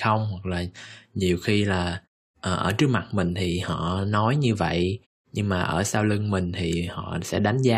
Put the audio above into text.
không hoặc là nhiều khi là ờ, ở trước mặt mình thì họ nói như vậy nhưng mà ở sau lưng mình thì họ sẽ đánh